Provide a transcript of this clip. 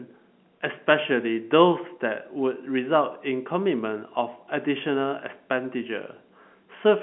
especially those that would result in commitment of additional expenditure serve